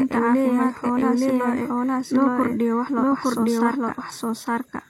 caafimaadku u leedahay xooluhu si loo kordhiyo wax soo saarka.